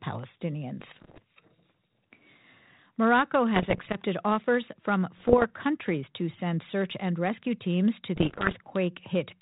Palestinians. Morocco has accepted offers from four countries to send search and rescue teams to the earthquake hit